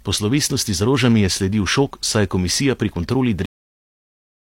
Po slovesnosti z rožami je sledil šok, saj je komisija pri kontroli